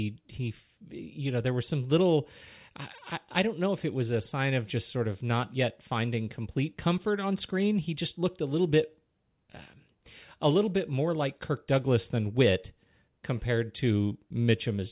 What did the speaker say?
He he. You know, there were some little. I, I don't know if it was a sign of just sort of not yet finding complete comfort on screen. He just looked a little bit um, a little bit more like Kirk Douglas than Whit compared to Mitchum as